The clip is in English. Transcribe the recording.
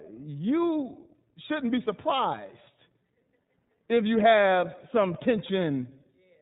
you shouldn't be surprised if you have some tension